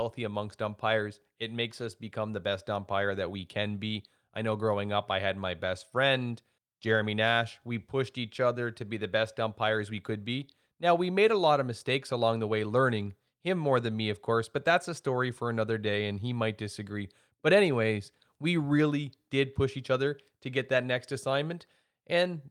healthy amongst umpires it makes us become the best umpire that we can be i know growing up i had my best friend jeremy nash we pushed each other to be the best umpires we could be now we made a lot of mistakes along the way learning him more than me, of course, but that's a story for another day and he might disagree. But, anyways, we really did push each other to get that next assignment. And